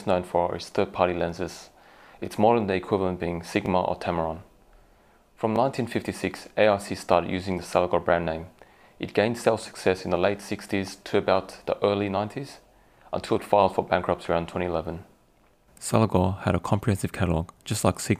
known for its third-party lenses its modern day equivalent being Sigma or Tamron. From 1956, AIC started using the Soligor brand name. It gained sales success in the late 60s to about the early 90s, until it filed for bankruptcy around 2011. Soligor had a comprehensive catalogue, just like Sigma